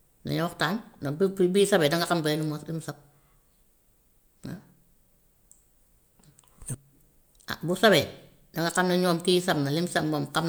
nañu waxtaan, na fu fu bii sabee danga xam bee lu mu wax lu mu sab waa. Ah bu sabee danga xam ne ñoom kii sab na li mu sab moom xam